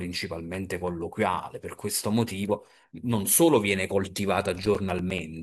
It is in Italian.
principalmente colloquiale. Per questo motivo non solo viene coltivata giornalmente,